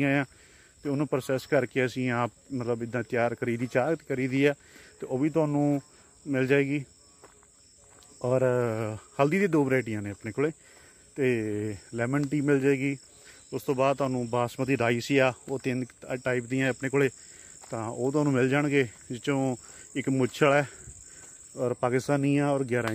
ਆ ਤੇ ਉਹਨੂੰ ਪ੍ਰੋਸੈਸ ਕਰਕੇ ਅਸੀਂ ਆਪ ਮਤਲਬ ਇਦਾਂ ਤਿਆਰ ਕਰੀ ਦੀ ਚਾਹ ਕਰੀ ਦੀ ਆ ਤੇ ਉਹ ਵੀ ਤੁਹਾਨੂੰ ਮਿਲ ਜਾਏਗੀ ਔਰ ਹਲਦੀ ਦੀ ਦੋ ਵੈਰਾਈਟੀਆਂ ਨੇ ਆਪਣੇ ਕੋਲੇ ਤੇ ਲੈਮਨ ਟੀ ਮਿਲ ਜਾਏਗੀ ਉਸ ਤੋਂ ਬਾਅਦ ਤੁਹਾਨੂੰ ਬਾਸਮਤੀ ਰਾਈਸ ਆ ਉਹ ਤਿੰਨ ਟਾਈਪ ਦੀਆਂ ਆਪਣੇ ਕੋਲੇ ਤਾਂ ਉਹ ਤੁਹਾਨੂੰ ਮਿਲ ਜਾਣਗੇ ਜਿਸ ਚੋਂ ਇੱਕ ਮੁੱਛਲ ਹੈ ਔਰ ਪਾਕਿਸਤਾਨੀ ਆ ਔਰ 11